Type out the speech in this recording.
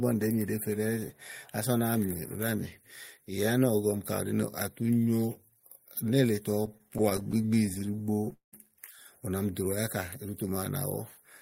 ígbɔ úni ɖèé mi ɖèéfe dɛ́ŋú ása ú nàa mí lánì ì yà nɔ owo go kàɖi ni à tu nyo nélèe tè ɔwɔ poà gbigbi ìzi ɖìigbo ú nà mi dròwɛ ákà iɖutu màa na wɔ